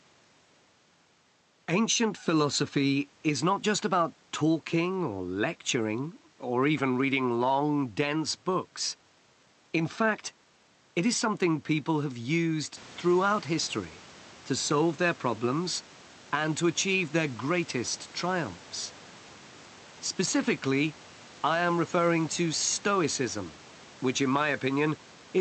Ancient philosophy is not just about talking or lecturing or even reading long, dense books. In fact, it is something people have used throughout history to solve their problems and to achieve their greatest triumphs. Specifically, I am referring to Stoicism which in my opinion